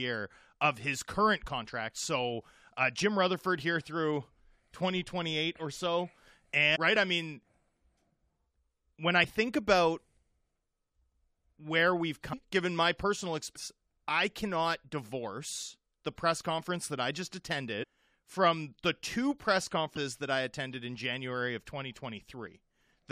year of his current contract. So, uh, Jim Rutherford here through 2028 or so, and right? I mean, when I think about where we've come, given my personal experience, I cannot divorce the press conference that I just attended from the two press conferences that I attended in January of 2023